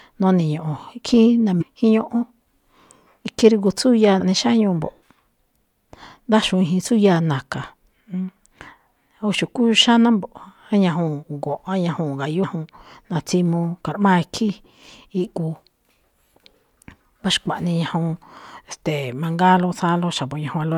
none̱ ño̱ꞌo̱. Khín jíñóꞌón. Ikhín rígu tsúyáa naꞌne xáñúu mbo̱ꞌ, ndáxu̱un i̱ji̱i̱n tsúyáa na̱ka̱ o xu̱kú xáná mbo̱ꞌ, á ñajuu̱n go̱nꞌ, á ñajuu̱n ga̱yú, ñajuu̱n, natsimuu kra̱ꞌmáa ikhín rígu. Mbá xkuaꞌnii ñajuun, ste̱e̱, mangáánlóꞌ tsáánló xa̱bo̱ ñajwanló